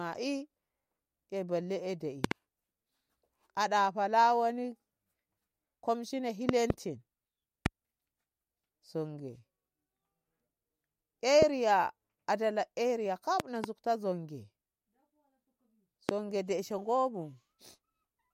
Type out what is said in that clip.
ma'e e balle de'e a ɗafa lawani koshine hilanti zonge eriya adalla eriya kaf na nzutta zonge zonge ndeshe ngobo